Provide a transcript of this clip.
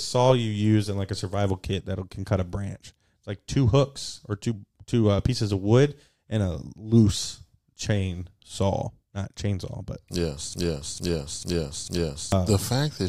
saw you use in like a survival kit that can cut a branch. It's like two hooks or two two uh, pieces of wood and a loose chain saw, not chainsaw, but Yeah. saw The, the um, fact that